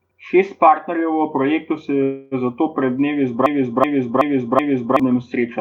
Šest partnerjev v projektu se je zato pred dnevi zbralo uvodnem srečanju.